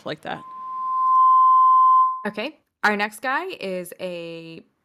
like that. Okay. Our next guy is a